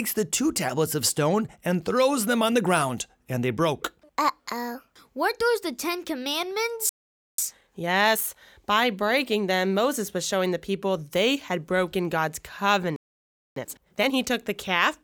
the two tablets of stone and throws them on the ground, and they broke. Uh oh. Weren't those the Ten Commandments? Yes. By breaking them, Moses was showing the people they had broken God's covenant. Then he took the calf,